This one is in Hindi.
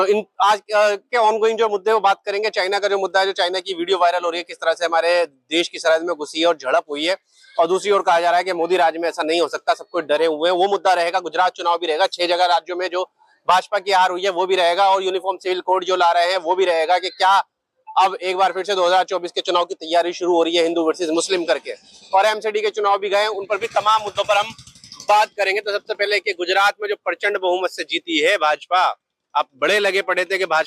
तो इन आज के ऑनगोइंग जो मुद्दे वो बात करेंगे चाइना का जो मुद्दा है जो चाइना की वीडियो वायरल हो रही है किस तरह से हमारे देश की सरहद में घुसी है और झड़प हुई है और दूसरी ओर कहा जा रहा है कि मोदी राज्य में ऐसा नहीं हो सकता सब कुछ डरे हुए हैं वो मुद्दा रहेगा गुजरात चुनाव भी रहेगा छह जगह राज्यों में जो भाजपा की हार हुई है वो भी रहेगा और यूनिफॉर्म सिविल कोड जो ला रहे हैं वो भी रहेगा कि क्या अब एक बार फिर से 2024 के चुनाव की तैयारी शुरू हो रही है हिंदू वर्सेस मुस्लिम करके और एमसीडी के चुनाव भी गए उन पर भी तमाम मुद्दों पर हम बात करेंगे तो सबसे पहले कि गुजरात में जो प्रचंड बहुमत से जीती है भाजपा आप बड़े लगे पड़े थे कि भाजपा